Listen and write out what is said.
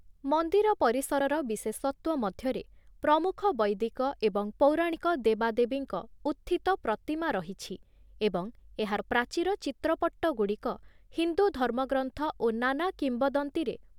ମନ୍ଦିର ପରିସରର ବିଶେଷତ୍ଵ ମଧ୍ୟରେ ପ୍ରମୁଖ ବୈଦିକ ଏବଂ ପୌରାଣିକ ଦେବା-ଦେବୀଙ୍କ ଉତ୍ଥିତ ପ୍ରତିମା ରହିଛି ଏବଂ ଏହାର ପ୍ରାଚୀର ଚିତ୍ରପଟ୍ଟଗୁଡ଼ିକ ହିନ୍ଦୁ ଧର୍ମଗ୍ରନ୍ଥ ଓ ନାନା କିମ୍ବଦନ୍ତୀ ରେ